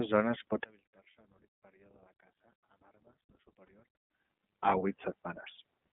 zones pot habilitar-se un únic període de caça amb armes no superior a huit setmanes.